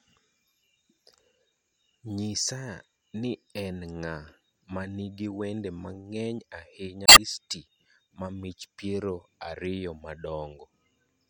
nyisa ni en ng'a ma nigi wende mang'eny ahinya listi ma mich piero ariyo madongo